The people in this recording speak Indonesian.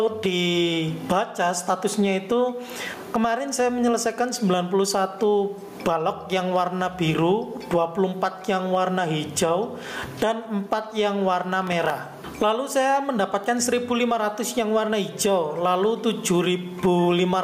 dibaca statusnya itu kemarin saya menyelesaikan 91 balok yang warna biru, 24 yang warna hijau dan 4 yang warna merah. Lalu saya mendapatkan 1500 yang warna hijau, lalu 7500